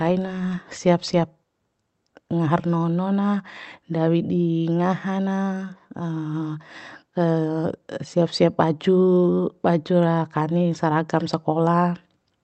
kaina siap siap ngahar nono na ndawi di ngaha na siap siap baju baju ra kani saragam sakola